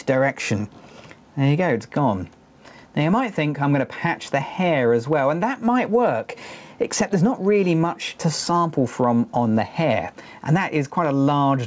direction. There you go, it's gone. Now you might think I'm going to patch the hair as well, and that might work, except there's not really much to sample from on the hair, and that is quite a large